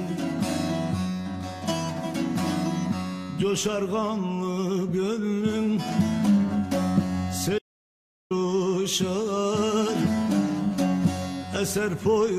Coşar kanlı gönlüm Sel coşar Eser